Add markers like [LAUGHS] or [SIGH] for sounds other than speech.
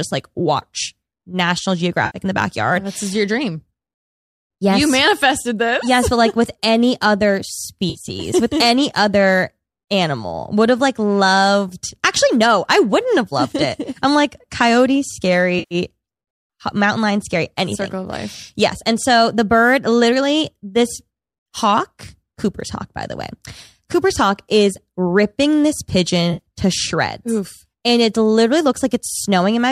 just like watch National Geographic in the backyard. This is your dream. Yes. You manifested this. yes, but like with [LAUGHS] any other species, with any other animal. Would have like loved. Actually, no, I wouldn't have loved it. [LAUGHS] I'm like coyote, scary, mountain lion, scary, anything. Circle of life. Yes, and so the bird, literally, this hawk, Cooper's hawk, by the way, Cooper's hawk is ripping this pigeon to shreds. Oof and it literally looks like it's snowing in my